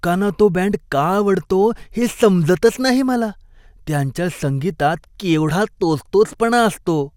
लोकांना तो बँड का आवडतो हे समजतच नाही मला. त्यांच्या संगीतात केवढा तोचतोचपणा असतो!